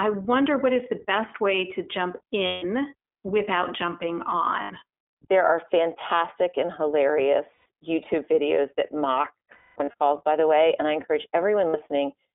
I wonder what is the best way to jump in without jumping on? there are fantastic and hilarious YouTube videos that mock conference calls, by the way. And I encourage everyone listening